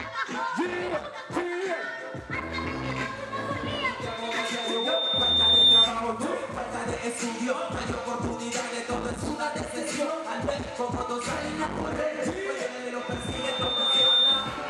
trabajo, falta de estudio, no hay oportunidades, todo es una decepción. Al ver cómo salen a